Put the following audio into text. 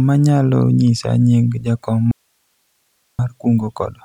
nyalao nyisa nying jakom mar kungo kod